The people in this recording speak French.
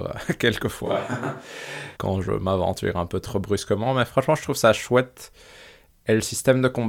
quelques fois quand je m'aventure un peu trop brusquement, mais franchement, je trouve ça chouette. Et le système de